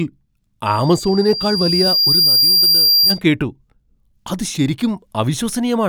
ആമസോണിനേക്കാൾ വലിയ ഒരു നദിയുണ്ടെന്ന് ഞാൻ കേട്ടു , അത് ശരിക്കും അവിശ്വസനീയമാണ്!